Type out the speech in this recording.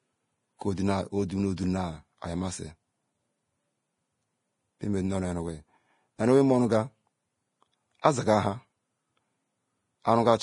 ka oduram yama sie nhamama noru erawi era ki moruga azarga ha anuga